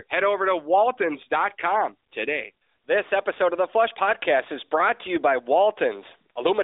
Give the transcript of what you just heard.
head over to waltons.com today. This episode of the Flush Podcast is brought to you by Waltons, Aluma